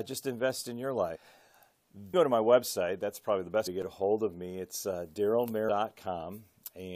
just invest in your life. You go to my website. That's probably the best to get a hold of me. It's uh, darylmerrill.com and